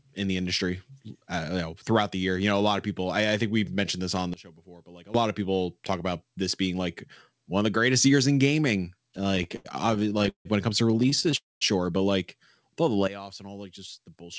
in the industry uh, you know, throughout the year. You know, a lot of people. I, I think we've mentioned this on the show before, but like a lot of people talk about this being like one of the greatest years in gaming. Like, obvi- like when it comes to releases, sure, but like all the layoffs and all like just the bullshit and all the yeah. greed